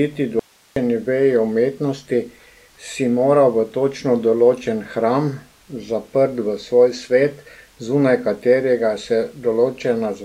določeni veji umetnosti, si moral v točno določen hram, zaprt v svoj svet, zunaj katerega se določena